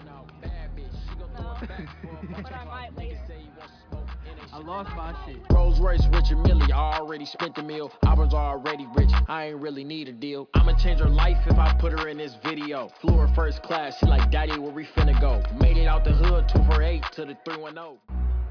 I lost my shit. Rolls Royce, Richard Mille, I already spent the meal. Auburn's already rich, I ain't really need a deal. I'ma change her life if I put her in this video. Flew her first class, she like, Daddy, where we finna go? Made it out the hood, 2 for 8 to the 310.